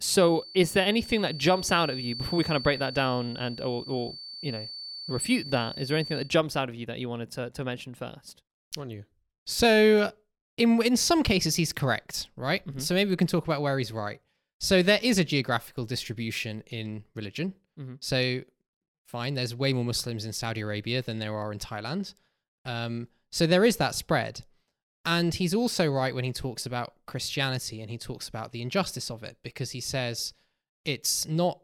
so is there anything that jumps out at you before we kind of break that down and or, or you know refute that? Is there anything that jumps out of you that you wanted to, to mention first? On you. So in in some cases he's correct, right? Mm-hmm. So maybe we can talk about where he's right. So there is a geographical distribution in religion. Mm-hmm. So fine, there's way more Muslims in Saudi Arabia than there are in Thailand. Um, so there is that spread. And he's also right when he talks about Christianity and he talks about the injustice of it because he says it's not